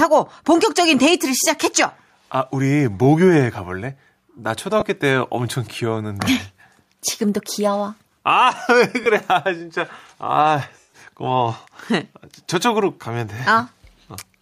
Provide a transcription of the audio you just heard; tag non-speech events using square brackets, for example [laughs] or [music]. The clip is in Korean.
본격적인 데이트를 시작했죠. 아 우리 모교에 가볼래? 나 초등학교 때 엄청 귀여웠는데. [laughs] 지금도 귀여워. 아 왜 [laughs] 그래? 아 진짜 아 고마워. 저쪽으로 가면 돼. 어. 어.